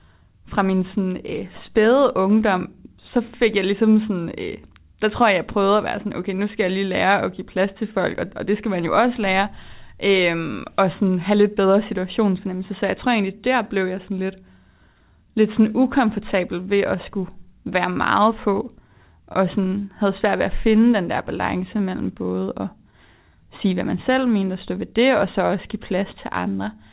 fra min sådan, øh, spæde ungdom så fik jeg ligesom sådan, øh, der tror jeg, jeg prøvede at være sådan, okay, nu skal jeg lige lære at give plads til folk, og, og det skal man jo også lære, øh, og sådan have lidt bedre situationsfornemmelse. Så jeg tror egentlig, der blev jeg sådan lidt, lidt sådan ukomfortabel ved at skulle være meget på, og sådan havde svært ved at finde den der balance mellem både at sige, hvad man selv mener, og stå ved det, og så også give plads til andre.